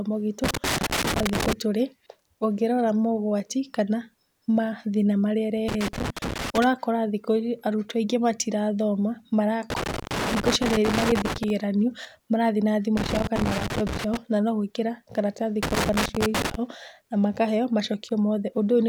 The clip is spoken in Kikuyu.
gitu ma thĩkũ tũrĩ, ũngĩrora mogwati kana mathina marĩa ĩrehete ũrakora thikũ ici arũtwo aingĩ matirathoma marako hingo ciothe magĩthiĩ kĩgeranio, marathiĩ na thimũ ciao kana laptop ciao na nogwikĩra karatathi kau kana ciũria hau na makaheo macokio mothe, ũndũ ũyũ